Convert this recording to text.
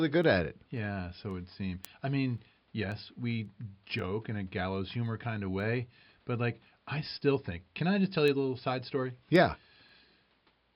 good at it. Yeah, so it would seem. I mean, yes, we joke in a gallows humor kind of way, but like I still think. Can I just tell you a little side story? Yeah.